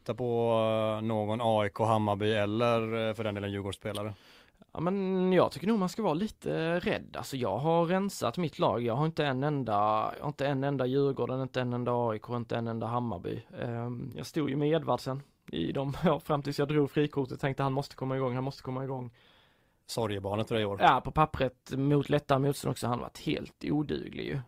på eh, någon AIK, Hammarby eller eh, för den delen Djurgårdsspelare? Ja men jag tycker nog man ska vara lite rädd. Alltså jag har rensat mitt lag. Jag har inte en enda, inte en enda Djurgården, inte en enda AIK, inte en enda Hammarby. Ehm, jag stod ju med Edvardsen i dem, ja, fram tills jag drog frikortet tänkte han måste komma igång, han måste komma igång. Sorgebarnet för dig i år. Ja, på pappret mot lättare motstånd också, han varit helt oduglig ju.